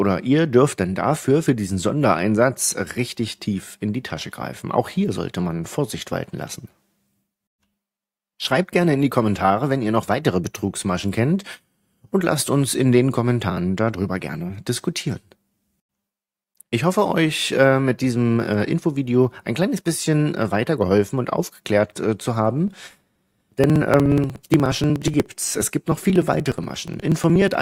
oder ihr dürft dann dafür für diesen Sondereinsatz richtig tief in die Tasche greifen. Auch hier sollte man Vorsicht walten lassen. Schreibt gerne in die Kommentare, wenn ihr noch weitere Betrugsmaschen kennt und lasst uns in den Kommentaren darüber gerne diskutieren. Ich hoffe, euch äh, mit diesem äh, Infovideo ein kleines bisschen äh, weitergeholfen und aufgeklärt äh, zu haben. Denn ähm, die Maschen, die gibt's. Es gibt noch viele weitere Maschen. Informiert alle in